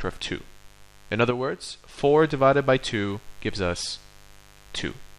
of 2. In other words, 4 divided by 2 gives us 2.